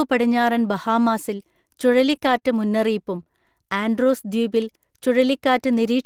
വടക്കുപടിഞ്ഞാറൻ ബഹാമാസിൽ ചുഴലിക്കാറ്റ് മുന്നറിയിപ്പും ആൻഡ്രോസ് ദ്വീപിൽ ചുഴലിക്കാറ്റ്